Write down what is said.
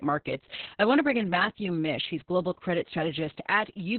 markets, I want to bring in Matthew Mish. He's global credit strategist at